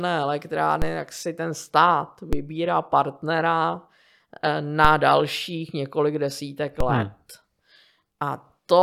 elektrárny, tak si ten stát vybírá partnera na dalších několik desítek let. Hmm. A